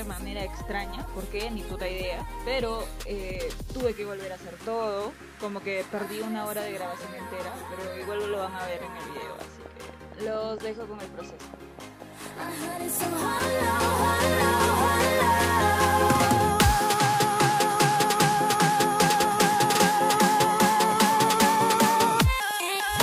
manera extraña, ¿Por qué? ni puta idea, pero eh, tuve que volver a hacer todo, como que perdí una hora de grabación entera, pero igual lo van a ver en el video así los dejo con el proceso.